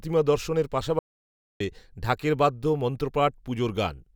দর্শনের পাশাপাশি যাবে, ঢাকের বাদ্য, মন্ত্রপাঠ, পুজোর গান